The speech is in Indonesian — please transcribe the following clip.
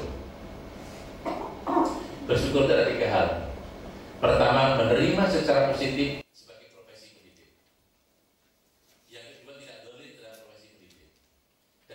bersyukur dalam tiga hal pertama menerima secara positif sebagai profesi pendidik yang kedua tidak dolin terhadap profesi pendidik